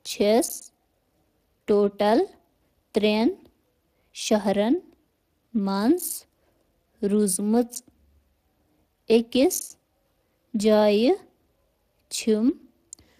اوس زٕ۔ ترے شہرن منٛز روزان۔ مےٚ گُزٲرۍ تَتہِ